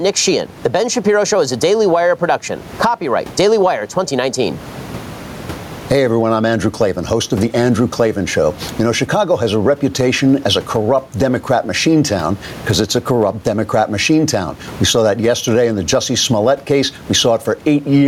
Nick Sheehan. The Ben Shapiro Show is a Daily Wire production. Copyright Daily Wire 2019. Hey everyone, I'm Andrew Klavan, host of The Andrew Klavan Show. You know, Chicago has a reputation as a corrupt Democrat machine town because it's a corrupt Democrat machine town. We saw that yesterday in the Jussie Smollett case. We saw it for eight